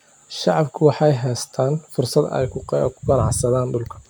Shacabku waxay haystaan ??fursad ay ku ganacsadaan dhulka.